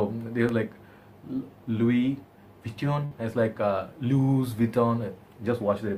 they're like Louis Vuitton. It's like uh, Louis Vuitton. Just watch the